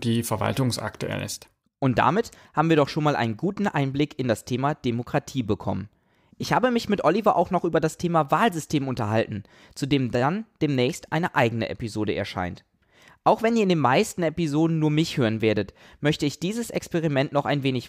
die Verwaltungsakte erlässt. Und damit haben wir doch schon mal einen guten Einblick in das Thema Demokratie bekommen. Ich habe mich mit Oliver auch noch über das Thema Wahlsystem unterhalten, zu dem dann demnächst eine eigene Episode erscheint. Auch wenn ihr in den meisten Episoden nur mich hören werdet, möchte ich dieses Experiment noch ein wenig